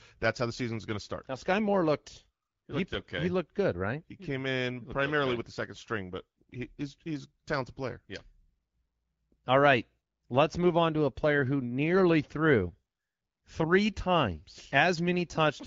That's how the season's going to start. Now, Skyy Moore looked. He looked he, okay. He looked good, right? He came in he primarily okay. with the second string, but he, he's he's a talented player. Yeah. All right, let's move on to a player who nearly threw three times as many touchdowns